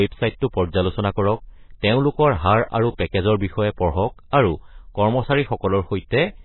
ৱেবছাইটটো পৰ্য্যালোচনা কৰক, তেওঁলোকৰ হাৰ আৰু পেকেজৰ বিষয়ে পঢ়ক, আৰু কৰ্মচাৰীসকলৰ সৈতে